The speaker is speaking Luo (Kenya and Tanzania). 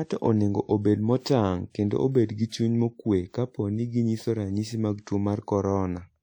ng'ato onego obed motang' kendo obed gi chuny mokuwe kapo ni ginyiso ranyisi mag tuo mar corona.